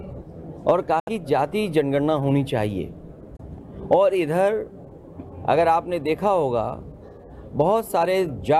और कहा कि जाति जनगणना होनी चाहिए और इधर अगर आपने देखा होगा बहुत सारे